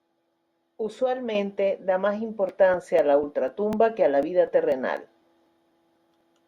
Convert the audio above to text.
Usualmente da más importancia a la ultratumba que a la vida terrenal.